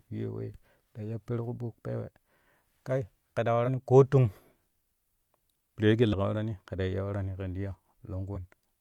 ta iya pev ƙuɓuk pewe kai kɛ ta warani koo tong piree kɛ leƙa warani kɛ ta iya warani kɛn ti ya longku wen